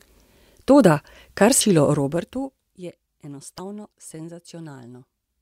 Toda kar posrečilo Robertu, je enostavno senzacionalno.